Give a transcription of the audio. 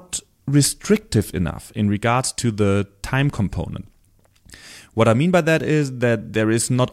restrictive enough in regards to the time component. What I mean by that is that there is not